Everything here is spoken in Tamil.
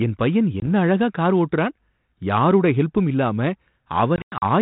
என் பையன் என்ன அழகா கார் ஓட்டுறான், யாரோட ஹெல்பும் இல்லாம அவனே